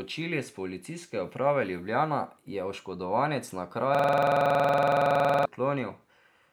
sporočili s Policijske uprave Ljubljana, je oškodovanec na kraju odklonil